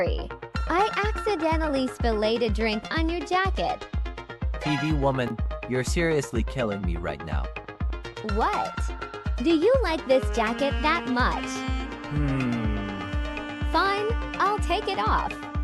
I accidentally spilled a drink on your jacket. TV woman, you're seriously killing me right now. What? Do you like this jacket that much? Hmm. Fine, I'll take it off.